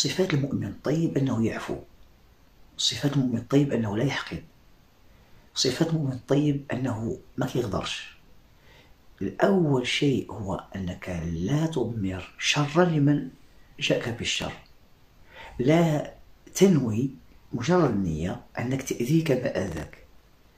صفات المؤمن الطيب أنه يعفو صفات المؤمن الطيب أنه لا يحقد صفات المؤمن الطيب أنه ما كيغدرش الأول شيء هو أنك لا تضمر شرا لمن جاءك بالشر لا تنوي مجرد نية أنك تأذيه كما أذاك